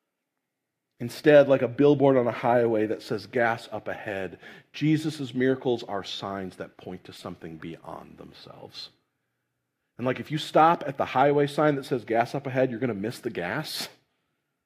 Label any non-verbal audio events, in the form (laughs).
Instead, like a billboard on a highway that says gas up ahead, Jesus' miracles are signs that point to something beyond themselves. And like if you stop at the highway sign that says gas up ahead, you're going to miss the gas. (laughs)